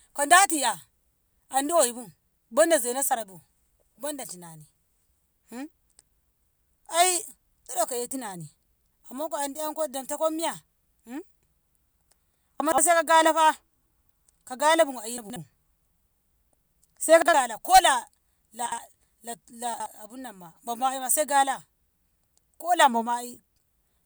koda ti'ya andi oyubu bone sena sarabu bandi tinani ai dole ko eh tinani ko moiko andi 'yai damteko miya amma saiko galafa ko galabu a inabu saiko gala ko la- la- la abunnanma boma'i saiko gala ko lambama ai